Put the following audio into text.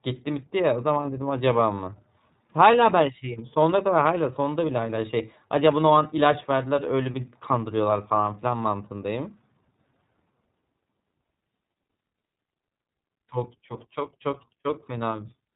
Gitti bitti ya. O zaman dedim acaba mı? Hala ben şeyim. Sonuna kadar hala sonunda bile hala şey. Acaba ona o an ilaç verdiler öyle bir kandırıyorlar falan filan mantığındayım. Çok çok çok çok çok fena.